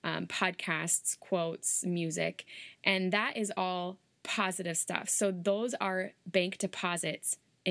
um, podcasts, quotes, music. And that is all positive stuff. So those are bank deposits